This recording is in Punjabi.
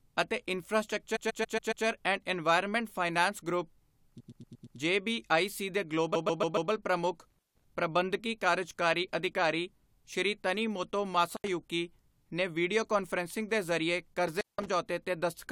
ਅਤੇ infrastructure and environment finance group, JBIC ਦੇ ਗਲੋਬਲ ਪ੍ਰਮੁੱਖ, ਪ੍ਰਬੰਧਕੀ ਕਾਰਜਕਾਰੀ ਅਧਿਕਾਰੀ ਸ਼੍ਰੀ ਤਨੀਮੋਤੋ ਮਾਸਾਯੂਕੀ ਨੇ ਵੀਡੀਓ ਕਾਨਫ਼ਰੰਸਿੰਗ ਦੇ ਜ਼ਰੀਏ ਕਰਜ਼ੇ ਸਮਝੌਤੇ ਤੇ ਦਸਤਖਤ